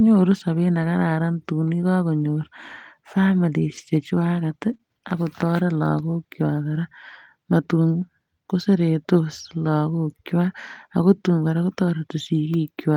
nyoru sobet nekararan tun yekakonyor families chechwaket ih akotoret lagok kwak kora matun koseretos lagok kwak ago tun kora kotoreti sigik kwaak